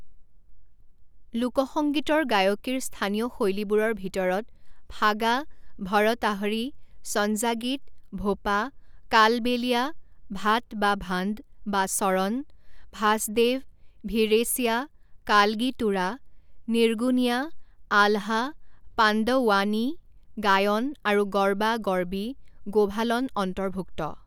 লোকসঙ্গীতৰ গায়কীৰ স্থানীয় শৈলীবোৰৰ ভিতৰত ফাগা, ভৰতাহৰী, সঞ্জা গীত, ভোপা, কালবেলিয়া, ভাট বা ভাণ্ড বা চৰন, ভাসদেৱ, ভিড়েছিয়া, কালগি তুৰা, নিৰ্গুনিয়া, আলহা, পাণ্ডওৱানী গায়ন, আৰু গৰ্বা গৰ্বী গোভালন অন্তৰ্ভুক্ত।